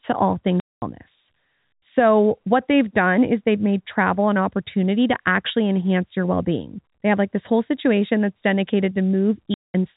to all things wellness. So, what they've done is they've made travel an opportunity to actually enhance your well being. They have like this whole situation that's dedicated to move, eat, and